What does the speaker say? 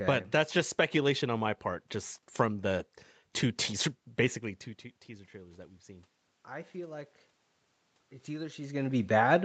But that's just speculation on my part, just from the two teaser, basically two, two teaser trailers that we've seen. I feel like it's either she's going to be bad